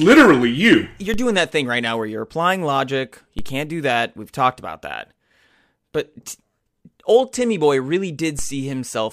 literally you. You're doing that thing right now where you're applying logic. You can't do that. We've talked about that. But t- old Timmy boy really did see himself